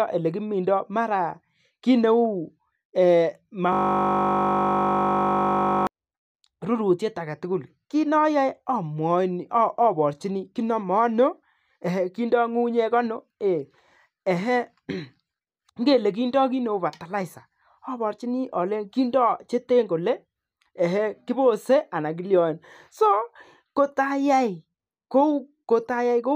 olekimindoi marakit Neu mauwat rurutiet agetugul kit nayae abarchini ak kenamen ano kidoe ngungunyek ano ngele kindo kit Neu fertilizers abarchini alenchi kindo cheten Kole kibose anan kolanchi kotayai